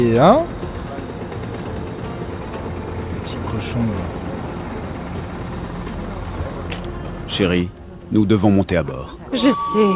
hein Petit cochon, Chérie, nous devons monter à bord. Je sais,